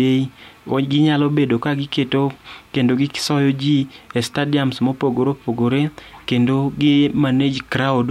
ginyalo bedo ka giketo kendo gisoyo ji e stadiums mopogoreopogore, kendo gi manage crowd